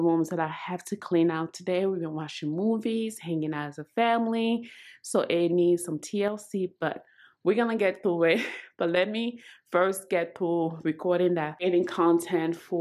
rooms that I have to clean out today. We've been watching movies, hanging out as a family, so it needs some TLC, but we're gonna get through it. But let me first get to recording that getting content for